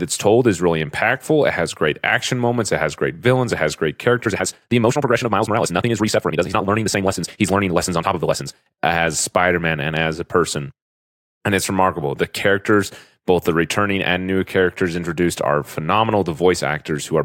that's told is really impactful. It has great action moments, it has great villains, it has great characters, it has the emotional progression of Miles Morales. Nothing is reset for him. He doesn't he's not learning the same lessons. He's learning lessons on top of the lessons as Spider-Man and as a person. And it's remarkable. The characters both the returning and new characters introduced are phenomenal. The voice actors who are